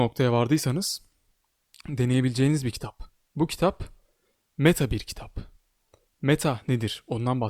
noktaya vardıysanız deneyebileceğiniz bir kitap. Bu kitap meta bir kitap. Meta nedir? Ondan